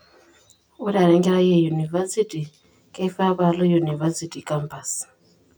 Ore ara enkerai e university, keifaa paalo university campus.